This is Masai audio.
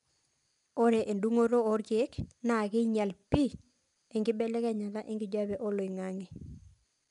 ore endungoto orkiek naa keinyal pii enkibelekenyata enkijape oloingangi